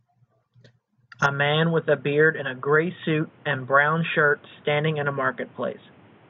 A man with a beard in a gray suit and brown shirt standing in a marketplace.